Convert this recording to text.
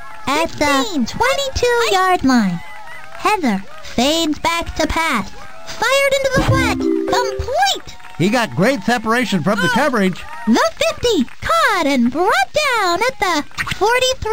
at the 22-yard line. Heather fades back to pass. Fired into the flat complete. He got great separation from the oh. coverage. The 50 caught and brought down at the